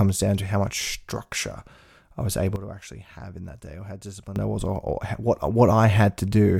comes down to how much structure I was able to actually have in that day, or how disciplined I was, or, or what what I had to do,